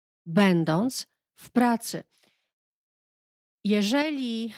będąc w pracy. Jeżeli